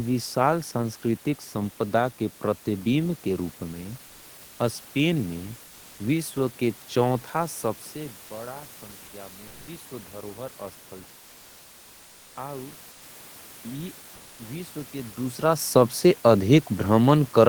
विशाल सांस्कृतिक संपदा के प्रतिबिंब के रूप। में स्पेन में विश्व में चौथा सबसे बड़ा संख्या के रूप में। विश्व धरोहर पायल जाए आऊ ये विश्व के दूसरा। सबसे ज्यादा भ्रमण